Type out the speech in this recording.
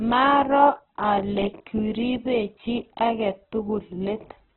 maaro ale kirubech chii age tugul let